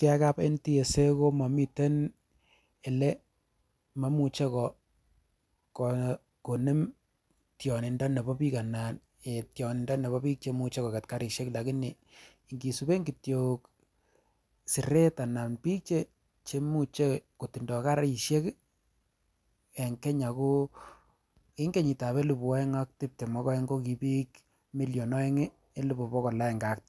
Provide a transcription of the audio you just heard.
ak kap National Transport and Safety Authority(NTSA) komomiten ele momuche konem tionindo nepo biik anan tionindo nepo biik chemuche koket karisiek lakini ngisipen kityok siret anan biik chemuche kotindoo karisiek en Kenya ko en kenyitap elfu aeng ak tiptem aeng kokii biik million aeng elfu bogol aenge ak